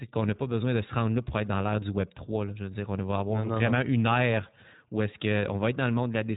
qu'on n'a pas besoin de se rendre là pour être dans l'ère du Web 3. Je veux dire, on va avoir vraiment une ère où est-ce qu'on va être dans le monde de la